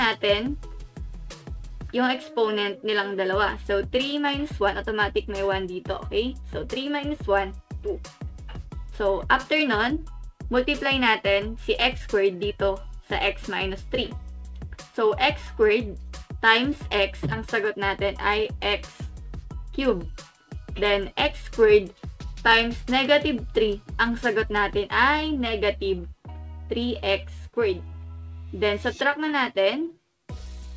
natin yung exponent nilang dalawa. So, 3 minus 1, automatic may 1 dito, okay? So, 3 minus 1, 2. So, after nun, multiply natin si x squared dito sa x minus 3. So, x squared times x, ang sagot natin ay x cube. Then, x squared times negative 3, ang sagot natin ay negative 3x squared. Then, subtract na natin.